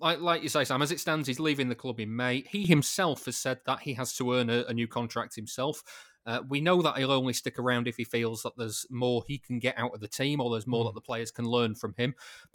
like, like you say, Sam, as it stands, he's leaving the club in May. He himself has said that he has to earn a, a new contract himself. Uh, we know that he'll only stick around if he feels that there's more he can get out of the team or there's more that mm. the players can learn from him.